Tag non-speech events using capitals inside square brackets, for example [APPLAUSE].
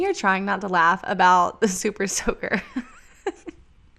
here trying not to laugh about the [LAUGHS] super soaker. [LAUGHS]